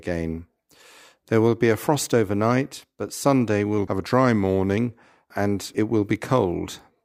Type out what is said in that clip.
again. There will be a frost overnight, but Sunday will have a dry morning and it will be cold,